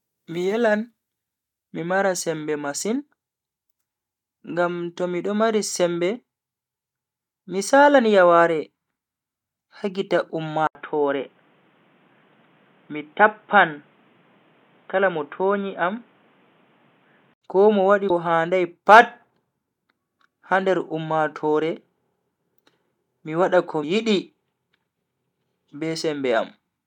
Mi yelan mi mara sembe masin. ngam to mido mari sembe mi salan yaware ha gite ummatoore mi tappan kala mo tonyi am ko mo wadi ko handai pat ha nder ummatoore mi wada komi yidi be sembe am.